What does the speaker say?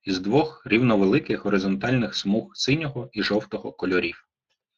із двох рівновеликих горизонтальних смуг синього і жовтого кольорів.